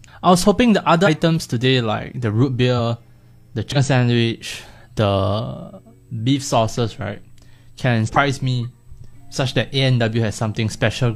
I was hoping the other items today like the root beer, the chicken sandwich, the beef sauces, right, can surprise me such that A&W has something special